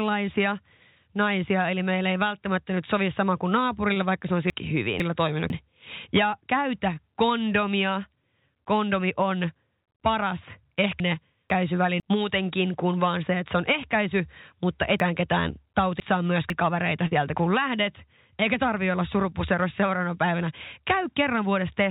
erilaisia naisia, eli meillä ei välttämättä nyt sovi sama kuin naapurille, vaikka se on sillä toiminutkin hyvin. Ja käytä kondomia. Kondomi on paras ehkäisyväline – muutenkin kuin vaan se, että se on ehkäisy, mutta et saa myöskään ketään tautikavereita sieltä, kun lähdet. Eikä tarvi olla surupuserossa seuraavana päivänä. Käy kerran vuodessa